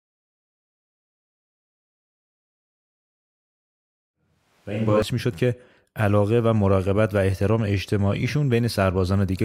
می کردن تا رو به جمع کارهای بدی رو که انجام دادن اعتراف بکنن و این باعث می شد که علاقه و مراقبت و احترام اجتماعیشون بین سربازان دیگه